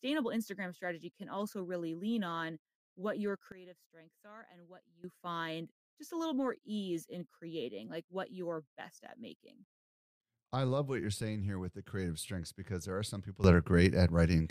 sustainable Instagram strategy can also really lean on what your creative strengths are and what you find just a little more ease in creating, like what you're best at making. I love what you're saying here with the creative strengths because there are some people that are great at writing